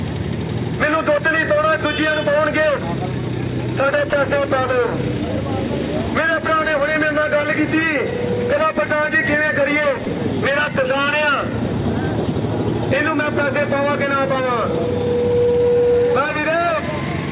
ਮੈਨੂੰ ਦੁੱਧ ਨਹੀਂ ਪਾਉਣਾ ਦੂਜਿਆਂ ਨੂੰ ਪਾਉਣਗੇ ਸਾਡੇ ਪੈਸੇ ਪਾ ਦਿਓ ਮੇਰੇ ਭਰਾ ਨੇ ਹੁਣੇ ਮੇਰੇ ਨਾਲ ਗੱਲ ਕੀਤੀ ਕਿਹਾ ਪਟਾਂ ਜੀ ਕਿਵੇਂ ਕਰੀਏ ਮੇਰਾ ਕਿਸਾਨ ਆ ਇਹਨੂੰ ਮੈਂ ਪੈਸੇ ਪਾਵਾਂ ਕਿ ਨਾ ਪਾਵਾਂ